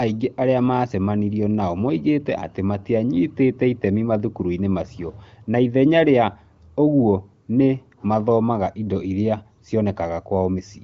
aingĩ arĩa maacemanirio nao moigĩte atĩ matianyitĩte itemi mathukuru-inĩ macio na ithenya rĩa ũguo nĩ mathomaga indo iria cionekaga kwao mĩciĩ.